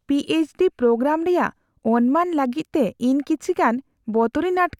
P H D programme ᱨᱮᱭᱟᱜ ᱚᱱᱢᱟᱱ ᱞᱟᱹᱜᱤᱫ ᱛᱮ ᱤᱧ ᱠᱤᱪᱷᱤ ᱜᱟᱱ ᱵᱚᱛᱚᱨᱤᱧ ᱟᱴᱠᱟᱨ